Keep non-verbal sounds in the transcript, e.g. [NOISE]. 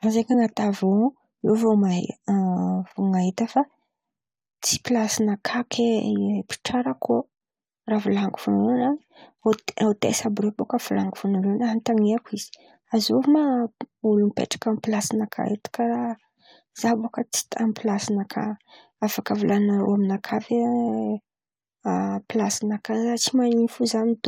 Zah zen̈y an̈aty avion eo vô mahita fa tsy plasy nakà kay mpitsarako ao. Raha volan̈iko voalohan̈y, hô- hôtesy àby rô bakà volan̈iko volalohan̈y, an̈otan̈iako izy: azovy ma olo mipetraka amin̈'ny plasy nakà eto? Karà zah bôka tsy taminy plasy nakà. Afaka volan̈inarô aminakà ve [HESITATION] plasy sa tsy man̈ino fo zah midôko